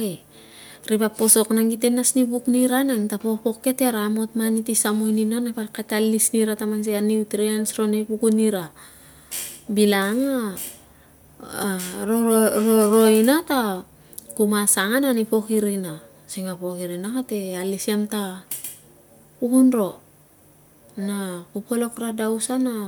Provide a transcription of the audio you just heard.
ke rivap posok nang kite nas ni vuk nina nang ta pok ke ti kara amot mani ti samui nina na parik kate alis nina ta mang sia nutriens ro nei pukun ira bilang na a rongrong ina ta kumas angan nipok i rina sing a pok radave an na kate alis lam ta pukun ro na ku polok radaus an na